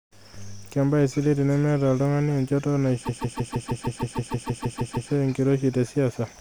Kembaye sidai tenemeeta oltungani enchoto naisho enkiroshi te siaisa.